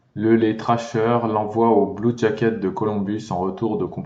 Le les Thrashers l'envoi aux Blue Jackets de Columbus en retour de